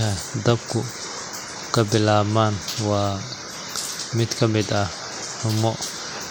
dabku ka bilaabmaan waxaa ka mid ah koronto xumo,